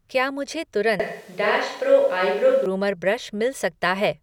क्या मुझे तुरंत dash pro eyebrow groomer brush मिल सकता है?